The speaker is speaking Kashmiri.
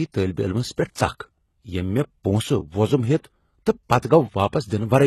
طٲلب علمس پیٹھ ژکھ ییٚمۍ مےٚ پونٛسہٕ وۄزم ہیٚتۍ تہٕ پتہٕ گوٚو واپس دنہٕ ورٲے